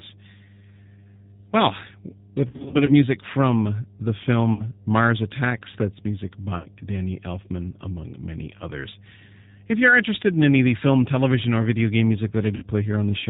Well, with a little bit of music from the film Mars Attacks, that's music by Danny Elfman, among many others. If you're interested in any of the film, television, or video game music that I do play here on the show,